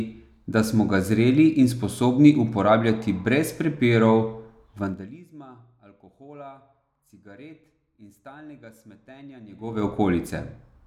da smo ga zreli in sposobni uporabljati brez prepirov, vandalizma, alkohola, cigaret in stalnega smetenja njegove okolice.